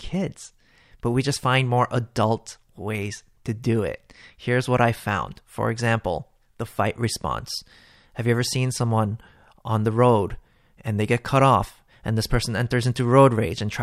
kids, but we just find more adult ways to do it. Here's what I found. For example, the fight response. Have you ever seen someone on the road and they get cut off and this person enters into road rage and tries